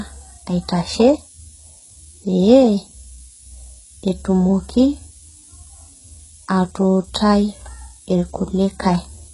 aitashe pee etumoki atuutai irkulikae